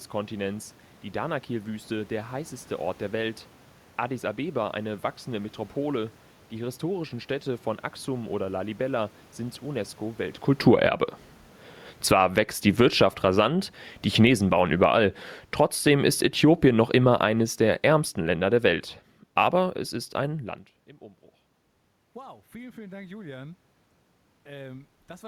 Kontinents, die Danakil-Wüste der heißeste Ort der Welt, Addis Abeba eine wachsende Metropole, die historischen Städte von Axum oder Lalibela sind UNESCO-Weltkulturerbe. Zwar wächst die Wirtschaft rasant, die Chinesen bauen überall, trotzdem ist Äthiopien noch immer eines der ärmsten Länder der Welt. Aber es ist ein Land im Umbruch. Wow, vielen, vielen Dank, Julian. Ähm, das war